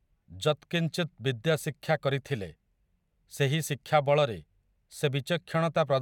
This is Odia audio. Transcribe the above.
ଯତ୍କିଞ୍ଚିତ୍ ବିଦ୍ୟା ଶିକ୍ଷା କରିଥିଲେ, ସେହି ଶିକ୍ଷା ବଳରେ ସେ ବିଚକ୍ଷଣତା